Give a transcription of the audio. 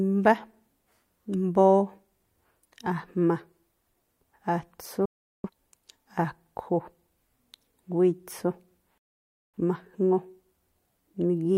Ndimbá, mbóó, a̱jma̱, atsú, akhu̱, witsu, majŋu,